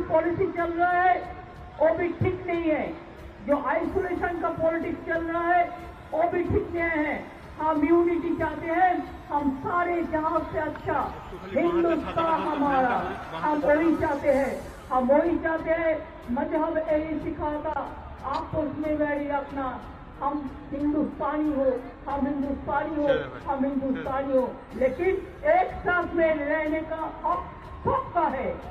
policy चल रहा है वो भी ठीक नहीं है जो आइसोलेशन का पॉलिटिक्स चल रहा है वो भी ठीक नहीं है हम यूनिटी चाहते हैं हम सारे जहां से अच्छा हिंदुस्तान हमारा हम वही चाहते हैं वही चाहते हैं मजहब यही सिखाता आपको तो उसमें वैरी रखना हम हिंदुस्तानी हो हम हिंदुस्तानी हो हम हिंदुस्तानी हो लेकिन एक साथ में रहने का हक सबका है